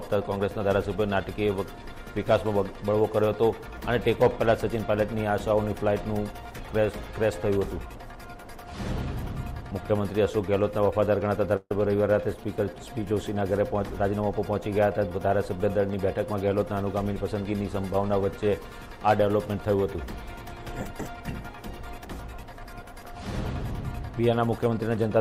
આપતા કોંગ્રેસના ધારાસભ્યો નાટકીય વિકાસમાં બળવો કર્યો હતો અને ટેકઓફ પહેલાં સચિન પાયલટની આશાઓની ફ્લાઇટનું ક્રેશ ક્રેશ થયું હતું મુખ્યમંત્રી અશોક ગેહલોતના વફાદાર ગણાતા ધારાસભ્ય રવિવાર રાતે સ્પીકર સ્પી જોશીના ઘરે રાજીનામા પર પહોંચી ગયા હતા ધારાસભ્ય દળની બેઠકમાં ગેહલોતના અનુગામીની પસંદગીની સંભાવના વચ્ચે આ ડેવલપમેન્ટ થયું હતું બિહારના મુખ્યમંત્રીના જનતા